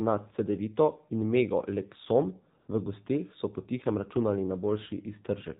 nad Cedevito in Mego Leksom v gosteh so potihem računali na boljši iztržek.